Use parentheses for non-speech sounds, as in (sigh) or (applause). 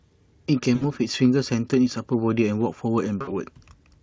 IT can move its fingers and turn its upper body and walk forward and backward (noise)